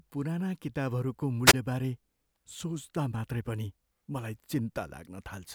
पुराना किताबहरूको मूल्यबारे सोच्दा मात्रै पनि मलाई चिन्ता लाग्न थाल्छ।